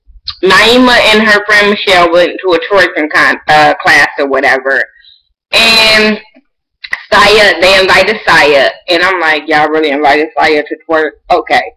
Naima and her friend Michelle went to a twerking con uh, class or whatever, and Siya, they invited Siya, and I'm like, y'all really invited Siya to twerk? Okay